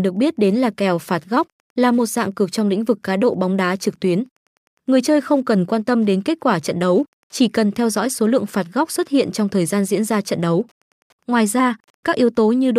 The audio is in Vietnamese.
được biết đến là kèo phạt góc, là một dạng cược trong lĩnh vực cá độ bóng đá trực tuyến. Người chơi không cần quan tâm đến kết quả trận đấu, chỉ cần theo dõi số lượng phạt góc xuất hiện trong thời gian diễn ra trận đấu. Ngoài ra, các yếu tố như